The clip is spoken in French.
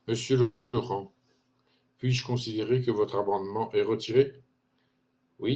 Monsieur Laurent, puis-je considérer que votre amendement est retiré ? Oui.